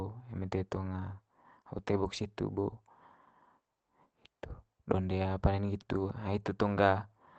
eme toe tong ute bok situ bo hitu, donde pande nggitu hitu tong gah